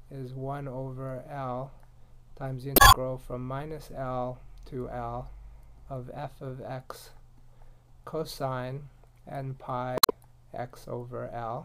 is 1 over L times the integral from minus L to L of f of x cosine n pi x over L